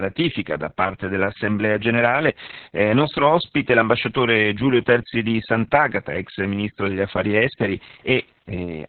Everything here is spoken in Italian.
ratifica da parte dell'Assemblea generale. Eh, nostro ospite l'ambasciatore Giulio Terzi di Sant'Agata, ex ministro degli affari esteri e eh,